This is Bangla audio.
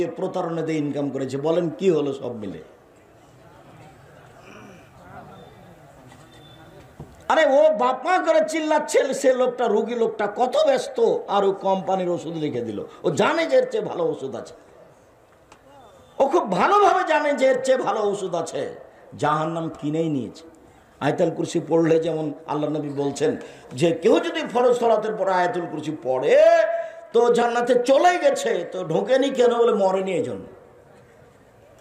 দিয়ে প্রতারণা দিয়ে ইনকাম করেছে বলেন কি হলো সব মিলে আরে ও বাপ মা করে চিল্লাচ্ছে সে লোকটা রুগী লোকটা কত ব্যস্ত আর ও কোম্পানির ওষুধ লিখে দিল ও জানে যে এর চেয়ে ভালো ওষুধ আছে ও খুব ভালোভাবে জানে যে এর চেয়ে ভালো ওষুধ আছে জাহার নাম কিনেই নিয়েছে আয়তাল কুরসি পড়লে যেমন আল্লাহ নবী বলছেন যে কেউ যদি ফরজ সলাতের পরে আয়তুল কুরসি পড়ে তো জান্নাতে চলে গেছে তো ঢোকেনি কেন বলে মরেনি এই জন্য